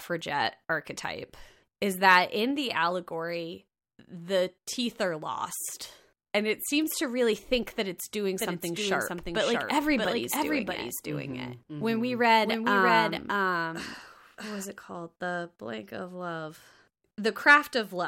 suffragette archetype is that in the allegory the teeth are lost and it seems to really think that it's doing something sharp but like everybody's doing it mm-hmm. when we read um what was it called the blank of love the Craft of